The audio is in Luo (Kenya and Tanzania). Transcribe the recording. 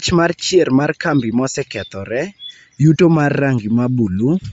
mar chier mar kambi mosekethore, yuto mar rangi ma bulu,